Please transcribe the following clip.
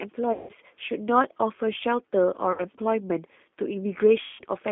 employers should not offer shelter or employment to immigration